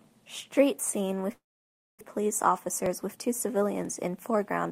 Street scene with police officers with two civilians in foreground